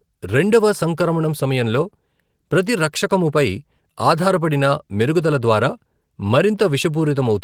రెండవ సంక్రమణం సమయంలో ప్రతిరక్షకముపై ఆధారపడిన మెరుగుదల ద్వారా మరింత విషపూరితమౌతుంది